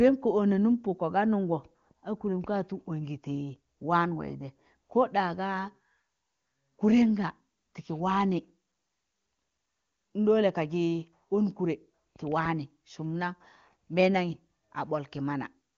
kụdẹm ka ọna nụm pụkọ ga nụngọ a kụdẹm ka watọ ọngị tị wangọị jẹẹ ko ɗa ga kụdẹn ga tị kị wanị n ɗole kagị ọn kụdẹ tị wanị sụm naan nbẹndanyị a ɓọl kị mana